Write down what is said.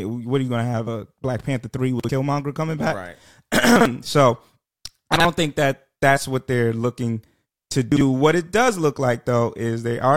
What are you going to have a uh, Black Panther three with Killmonger coming back? Right. so I don't think that that's what they're looking to do. What it does look like though is they are